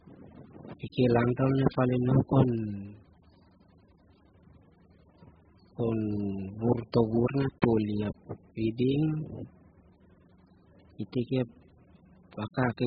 kikilang tah an falinok khon wuvur toh wuvur na toli api iding toh